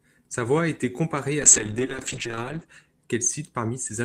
Sa voix a été comparée à celle d'Ella Fitzgerald, qu'elle cite parmi ses